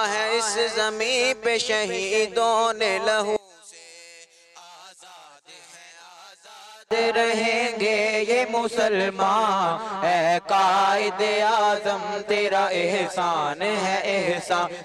ہے اس زمین پہ شہیدوں نے لہو سے آزاد ہے آزاد رہیں گے یہ مسلمان اے قائد آزم تیرا احسان ہے احسان